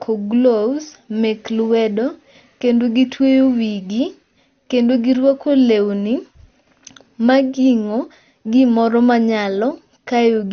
gloves mek lwedo, kendo gitweyo wigi, kendo girwako lewni maging'o gimoro manyalo kayogi